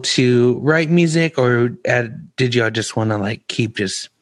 to write music or at, did y'all just want to like keep just